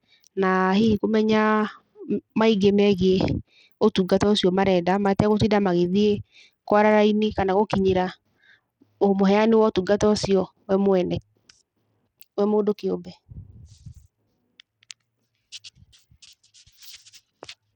na hihi kũmenya maingi megiĩ ũtungata ũcio marenda mategũtinda magĩthiĩ kwara raini kana gũkinyĩra ũheani wa ũtungata ũcio we mwene, o mũndũ kĩũmbe.